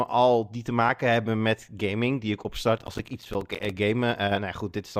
al die te maken hebben met gaming, die ik opstart als ik iets wil eh, gamen. Uh, nou ja, goed, dit is dan